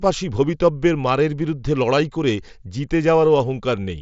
পাশাপাশি ভবিতব্যের মারের বিরুদ্ধে লড়াই করে, জিতে যাওয়ারও অহঙ্কারও নেই